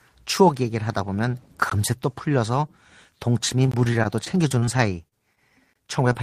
추억 얘기를 하다 보면 금세 또 풀려서 동치미 물이라도 챙겨주는 사이 1980년